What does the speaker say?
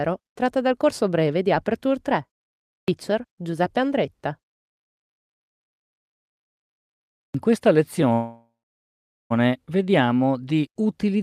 tratta dal corso breve di Aperture 3. Teacher Giuseppe Andretta. In questa lezione vediamo di